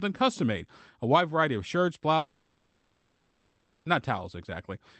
custom made. A wide variety of shirts, blouses, Not towels exactly,